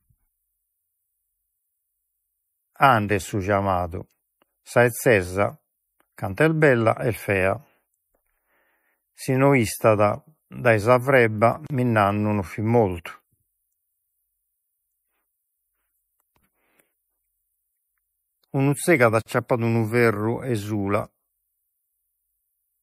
andet su giamadu. Sa ezzesa cant'est bella est fea no istat dai sa frebba, minnannu no fit mortu unu zegu at acciappadu unu ferru 'e sula.